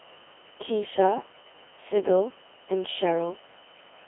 Keesha Sybil and Sherryl